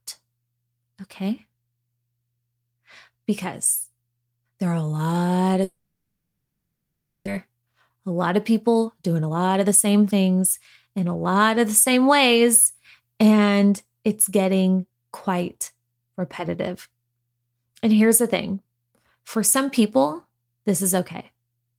Okay? Because there are a lot of there, a lot of people doing a lot of the same things in a lot of the same ways, and it's getting quite repetitive. And here's the thing for some people, this is okay.